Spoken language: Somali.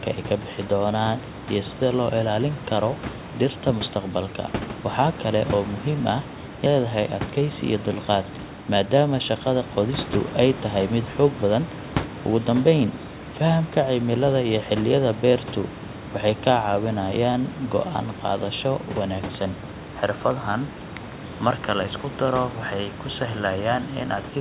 ay ka bixi doonaan, iyo sida loo ilaalin karo dhirta mustaqbalka. Waxaa kale oo muhiim ah leedahay adkaysi iyo dulqaad, maadaama shaqada qodistu ay tahay mid xoog badan. Ugu dambayn, fahamka cimilada iyo xilliyada beertu waxay kaa caawinayaan go'aan qaadasho wanaagsan. Xirfadahan marka la isku daro waxay kuu sahlayaan in aad si